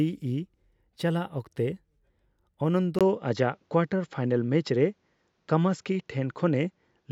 ᱰᱤ E ᱪᱟᱞᱟᱜ ᱚᱠᱛᱮ, ᱟᱱᱚᱱᱫᱚ ᱟᱡᱟᱜ ᱠᱳᱣᱟᱴᱟᱨ ᱯᱷᱟᱭᱱᱟᱞ ᱢᱮᱪ ᱨᱮ ᱠᱟᱢᱥᱠᱤ ᱴᱷᱮᱱ ᱠᱷᱚᱱᱮ